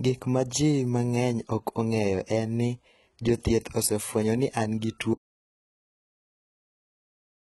Gima ji mang�eny ok ong�eyo en ni, jo thieth osefwenyo ni an gi tuo